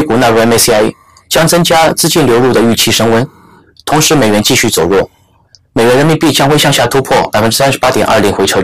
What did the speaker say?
股纳入 MACI，将增加资金流入的预期升温，同时美元继续走弱，美元人民币将会向下突破百分之三十八点二零回撤